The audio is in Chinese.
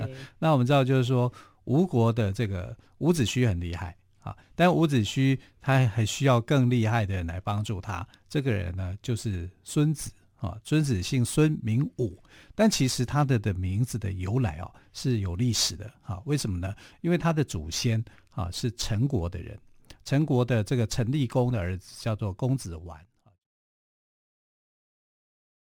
那我们知道，就是说吴国的这个伍子胥很厉害。但伍子胥他还需要更厉害的人来帮助他。这个人呢，就是孙子啊。孙子姓孙，名武。但其实他的的名字的由来啊，是有历史的啊。为什么呢？因为他的祖先啊，是陈国的人。陈国的这个陈立公的儿子叫做公子完，啊，就是陈完呐，姓陈。但他们